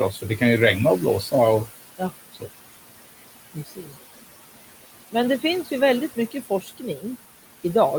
för det kan ju regna och blåsa. Och, ja. Och så. Precis. Men det finns ju väldigt mycket forskning idag